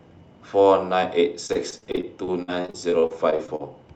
four nine eight six eight two nine Zero five four